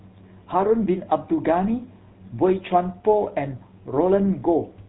Harun Bin Abdul Ghani Boey Chuan Poh and Roland Goh